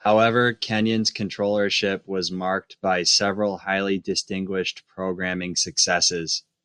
However, Kenyon's controllership was marked by several highly distinguished programming successes.